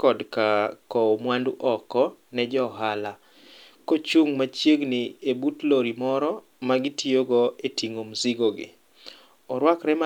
kod ka kowo mwandu oko ne jo ohala kochung' machiegni e but lori moro magitiyogo eyor ting'o musigogi. Oruakre